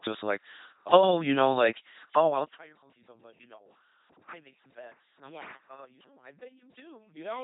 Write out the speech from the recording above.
to us like, oh, you know, like, oh, I'll try your Coquito, but you know. I make the best. And I'm yeah. like, oh, you know, I bet you do. You yeah, know,